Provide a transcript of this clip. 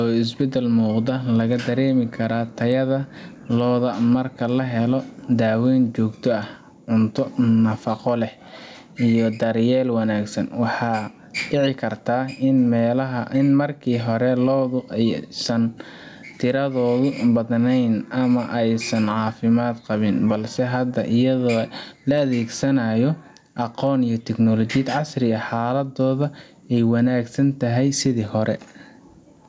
Oo isbadal Muqda laga Dareemi Kara Tayaada lo'da marka lahelo daweyn Jogto Ah Cunto Nafaqoleh iyo Daryel Wanagsan Wxa dici Karta in marki hore lo'da Aysan tiradoda Badneyn Ama Aysan Cafimad Qabiin Balse Hada Ayado la Adegsanayo Aqoon iyo tignologiyad Casri Ah Xaladoda Ayka Wananagsntahay sidi Hore